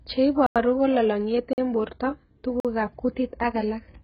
Che ibaru ko lalang'iet eng' porto, tuguk ab kutit ak alak